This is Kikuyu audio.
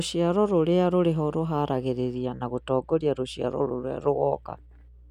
Rũciaro rũrĩa rũrĩ ho rũharagĩrĩria na gũtongoria rũciaro rũrĩa rũgoka